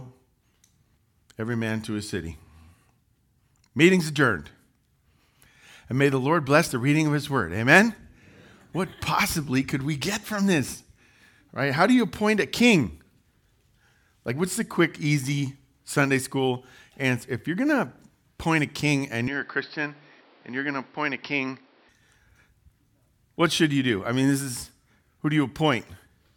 every man to his city. Meeting's adjourned. And may the Lord bless the reading of his word. Amen? What possibly could we get from this? Right? How do you appoint a king? Like, what's the quick, easy Sunday school answer? If you're going to appoint a king and you're a Christian and you're going to appoint a king, what should you do? I mean, this is who do you appoint?